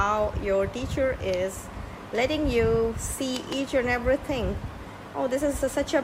how your teacher is letting you see each and everything oh this is a, such a